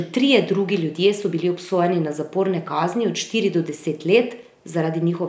trije drugi ljudje so bili obsojeni na zaporne kazni od štiri do deset let zaradi njihove